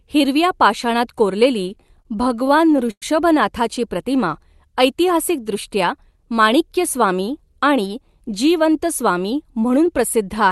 हिरव्या पाषाणात कोरलेली भगवान ऋषभनाथाची प्रतिमा ऐतिहासिकदृष्ट्या माणिक्यस्वामी आणि जीवंतस्वामी म्हणून प्रसिद्ध